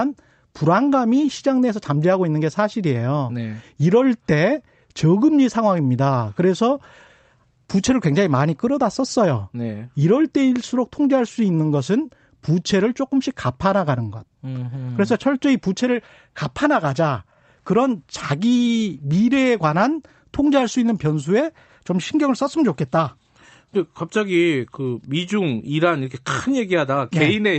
불안감이 시장 내에서 잠재하고 있는 게 사실이에요. 네. 이럴 때 저금리 상황입니다. 그래서 부채를 굉장히 많이 끌어다 썼어요. 네. 이럴 때일수록 통제할 수 있는 것은 부채를 조금씩 갚아나가는 것. 음흠. 그래서 철저히 부채를 갚아나가자. 그런 자기 미래에 관한 통제할 수 있는 변수에 좀 신경을 썼으면 좋겠다. 갑자기 그 미중 이란 이렇게 큰 얘기하다가 네. 개인의